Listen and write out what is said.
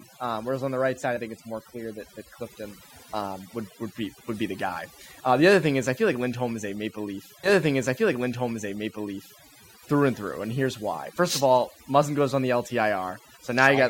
Um, whereas on the right side, I think it's more clear that, that Clifton – um, would would be would be the guy. Uh, the other thing is, I feel like Lindholm is a Maple Leaf through and through, and here's why. First of all, Muzzin goes on the LTIR, so now you got